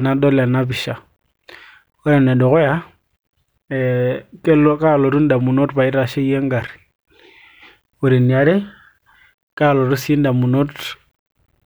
tenadol ena pisha ore enedukuya ee kaalotu indamunot paitasheyie engarri ore eniare ee kaalotu sii indamunot